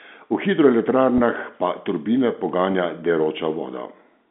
V hidroelektrarnah pa turbine poganja deroča voda.